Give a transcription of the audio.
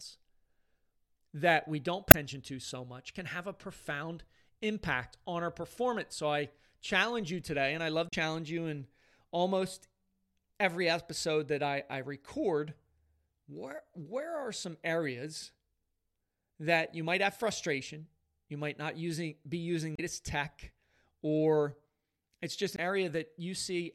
that we don't attention to so much can have a profound impact on our performance. So I challenge you today, and I love challenge you in almost every episode that I, I record, where, where are some areas that you might have frustration? You might not using, be using latest tech, or it's just area that you see